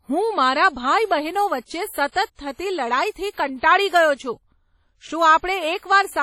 હું મારા ભાઈ બહેનો વચ્ચે સતત થતી લડાઈથી કંટાળી ગયો છું. શું આપણે એક વાર